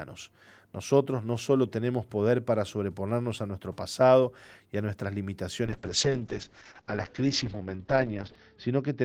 Nosotros no solo tenemos poder para sobreponernos a nuestro pasado y a nuestras limitaciones presentes, a las crisis momentáneas, sino que